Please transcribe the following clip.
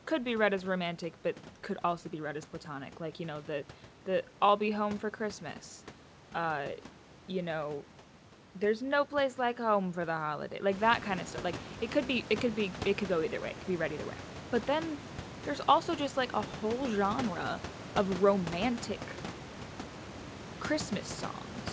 could be read as romantic but could also be read as platonic like you know the the i'll be home for christmas uh you know there's no place like home for the holiday like that kind of stuff like it could be it could be it could go either way it could be read either way but then there's also just like a whole genre of romantic Christmas songs,